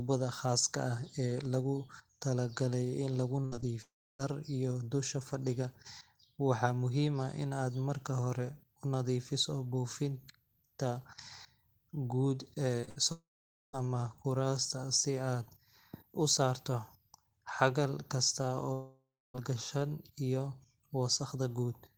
tuubbada khaaska ah ee loogu talagalay in lagu nadiifiyo dhar iyo dusha fadhiga. Waxaa muhiim ah in aad marka hore ku nadiifiso buufinta guud ee ama kuraasta si aad u saarto xagal kasta gashan iyo wasakhda guud.